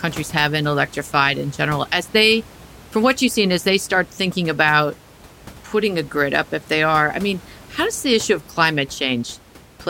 countries haven't electrified in general. As they, from what you've seen, as they start thinking about putting a grid up, if they are, I mean, how does the issue of climate change play